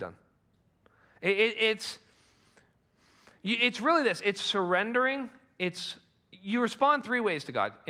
done. It, it, it's, it's really this it's surrendering. It's, you respond three ways to God